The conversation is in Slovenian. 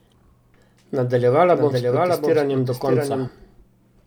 Nadaljevala bom s protestiranjem do konca!